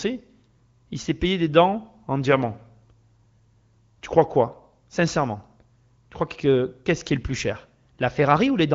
il s'est payé des dents en diamant. Tu crois quoi Sincèrement. Tu crois que qu'est-ce qui est le plus cher La Ferrari ou les dents